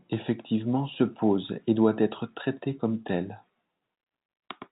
effectivement, se pose et doit être traitée comme telle.